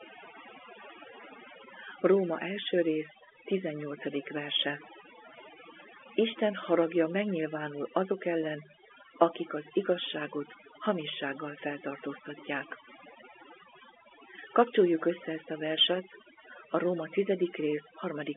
Róma első rész, 18. verse. Isten haragja megnyilvánul azok ellen, akik az igazságot hamissággal feltartóztatják. Kapcsoljuk össze ezt a verset a Róma 10. rész harmadik